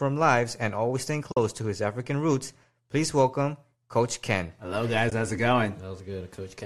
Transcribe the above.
lives and always staying close to his African roots, please welcome Coach Ken. Hello, guys. How's it going? That was good. Coach Ken,